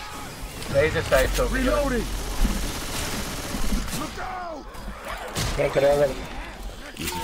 Laser sight's over Reloading. here. Look out! Can't get over. You're